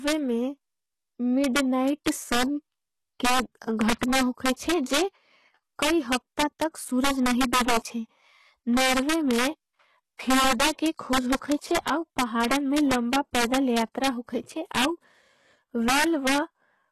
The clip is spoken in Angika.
में मिड्नाइट सन के घटना होगाईचे जे कई हफ्ता। तक सुरज नहीं डूबाईचे नार्वे में फियोडा के खोज होगाईचे। पहाडन में लंबा पैदल यात्रा होगाईचे वेल वा